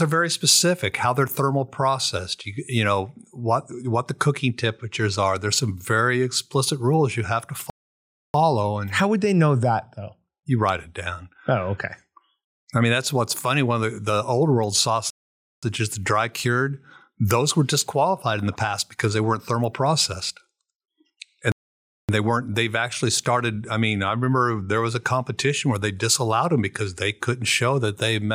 are very specific. How they're thermal processed, you, you know what what the cooking temperatures are. There's some very explicit rules you have to follow. And how would they know that though? You write it down. Oh, okay. I mean, that's what's funny. One of the, the old world sausages, the dry cured, those were disqualified in the past because they weren't thermal processed. And they weren't, they've actually started. I mean, I remember there was a competition where they disallowed them because they couldn't show that they